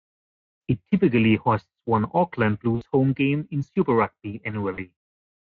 typically hosts one Auckland Blues home game in Super Rugby annually.